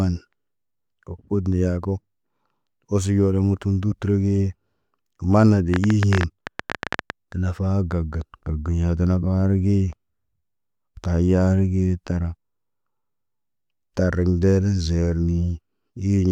maan. O odne yaako, oseɲolo mutəru ndut ru ge. Maana de ij yin. Tə fa ga gad, ŋgal giya tə nafa arə ge. Kayar ge tara. Tar nder zarni, iyini,